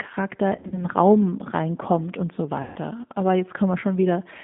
Charakter in den Raum reinkommt und so weiter. Aber jetzt kommen wir schon wieder